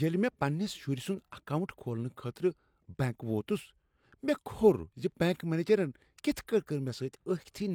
ییٚلہ مےٚ پننس شُرۍ سُند اکاونٹ کھولنہٕ خٲطرٕ بینٛک ووتُس مےٚ کھوٚر ز بنٛک منیجرن کتھ کٔنۍ کٔر مےٚ سۭتۍ ٲکھتھٕے